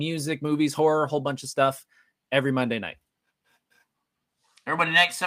music, movies, horror, a whole bunch of stuff every Monday night. Everybody, night, 7